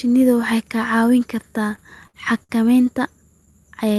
Shinnidu waxay kaa caawin kartaa xakamaynta